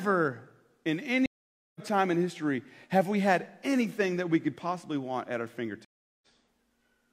Never in any time in history have we had anything that we could possibly want at our fingertips.